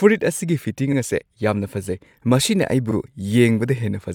ꯐꯨꯔꯤꯠ ꯑꯁꯤꯒꯤ ꯐꯤꯠꯇꯤꯡ ꯑꯁꯦ ꯌꯥꯝꯅ ꯐꯖꯩ꯫ ꯃꯁꯤꯅ ꯑꯩꯕꯨ ꯌꯦꯡꯕꯗ ꯍꯦꯟꯅ